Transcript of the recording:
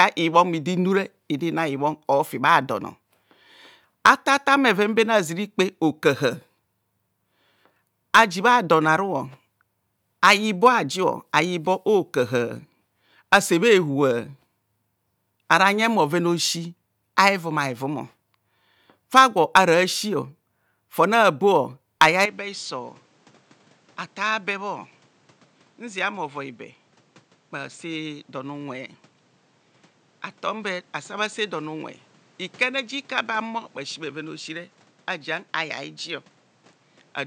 ibhon midinure onai ibhong ofibha don nta tan bheven bene bhazirikpe hokaha aji bha don ara ayibo aju, ayibo okaha ase bha ehuna ara je bhoben a'asi fa hevuma hevum fa gwo ara si don abo ayai be hiso atar bebho nzia mmovoibe bhase don unwe atonbe sabhase don unwe ikene jika abe bha humo bhasi bhoven a'osire ajiang ayai ji